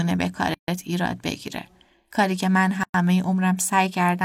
به کارت ایراد بگیره. کاری که من همه عمرم سعی کردم